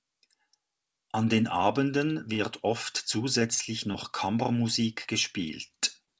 An den Abenden wird oft zusätzlich noch Kammermusik gespielt.